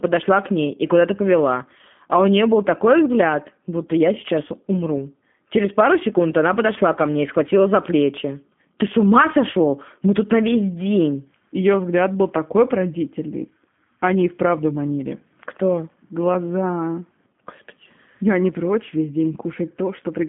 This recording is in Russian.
подошла к ней и куда-то повела. А у нее был такой взгляд, будто я сейчас умру. Через пару секунд она подошла ко мне и схватила за плечи. «Ты с ума сошел? Мы тут на весь день!» Ее взгляд был такой пронзительный. Они и вправду манили. Кто? Глаза. Господи. Я не прочь весь день кушать то, что